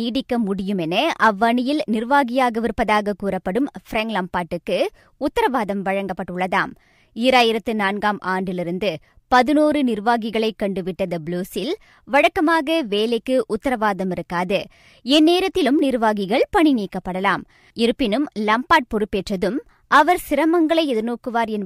நீடிக்க முடியும் என அவ்வணியில் நிர்வாகியாகவிருப்பதாக கூறப்படும் பிரெங்க் லம்பாட்டுக்கு உத்தரவாதம் வழங்கப்பட்டுள்ளதாம் ஈராயிரத்து நான்காம் ஆண்டிலிருந்து பதினோரு நிர்வாகிகளை கண்டுவிட்ட த ப்ளூஸில் வழக்கமாக வேலைக்கு உத்தரவாதம் இருக்காது எந்நேரத்திலும் நிர்வாகிகள் பணி நீக்கப்படலாம் இருப்பினும் லம்பாட் பொறுப்பேற்றதும் அவர் சிரமங்களை எதிர்நோக்குவார்